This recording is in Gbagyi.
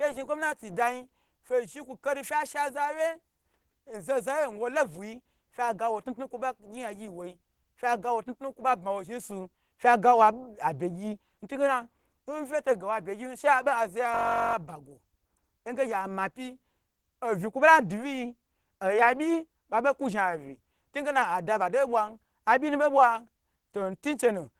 nfe zhni gomnati daye fe zhi kukari fye sha za wye n zozoyi nwo levu yi fe ga wa tu tu nkwo ba gyi yan gyi woo, fye gowa tun tun kwo bo bma wo zhi zu fye gawo abyegy ntuge nfe gawo abye gyin she abe azaya aba go nge ama pyi ovi kwo bola duwi oya byi babo ku zhi avi ntugena ada bato bwa abyi nu bobwa to ntunchenu